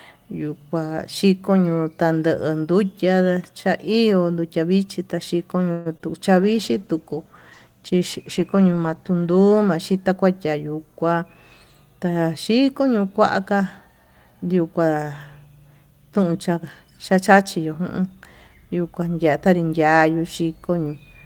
yuu kua xhiko ño'o tenduu nduchia chaio yuu chiá vichi chachi koño tuu chaí xhi tuku chi xikoño matun nduma'a xhita kua yayu kua taxhiko ñuu kuaka yuu kua tuncha cha'a chachiyón yuu kua kuatanrin yayuu chikoño,